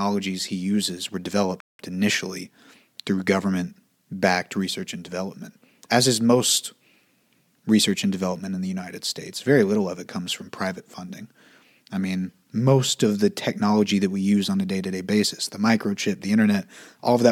technologies he uses were developed initially through government backed research and development, as is most research and development in the United States. Very little of it comes from private funding. I mean, most of the technology that we use on a day to day basis the microchip, the internet, all of that